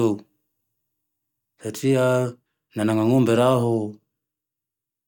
eo. Satria nanany omby raho